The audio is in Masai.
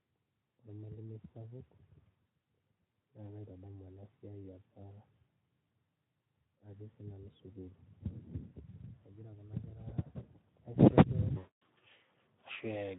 ormalimui sapuk naa kaitadamu ena siai apa atii sinanu sukuul egira kuna kera aisherekea ashu